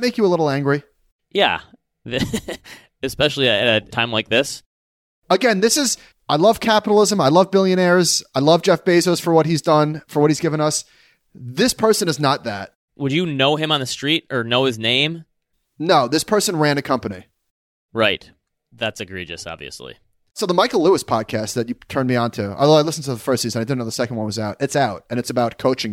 make you a little angry? Yeah. Especially at a time like this. Again, this is, I love capitalism. I love billionaires. I love Jeff Bezos for what he's done, for what he's given us. This person is not that. Would you know him on the street or know his name? No, this person ran a company. Right. That's egregious, obviously. So the Michael Lewis podcast that you turned me on to, although I listened to the first season, I didn't know the second one was out. It's out, and it's about coaching